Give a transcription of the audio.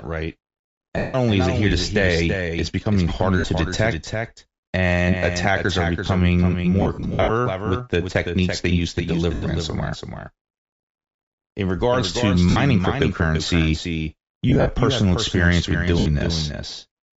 right. And only is it here to stay, it's becoming harder to detect, and attackers are becoming more clever with the techniques they use to deliver ransomware. In regards to mining cryptocurrency, you have personal experience with doing this.